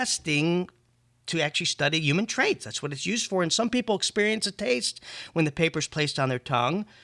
testing to actually study human traits. That's what it's used for. And some people experience a taste when the paper is placed on their tongue,